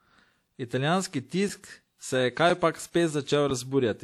Italijanski tisk se je kajpak spet začel razburjati.